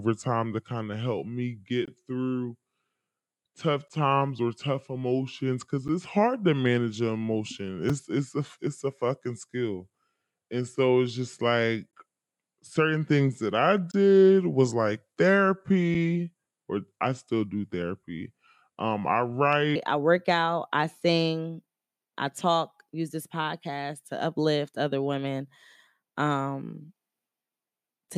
time to kind of help me get through tough times or tough emotions because it's hard to manage an emotion. It's it's a it's a fucking skill. And so it's just like certain things that I did was like therapy, or I still do therapy. Um, I write, I work out, I sing, I talk, use this podcast to uplift other women, um,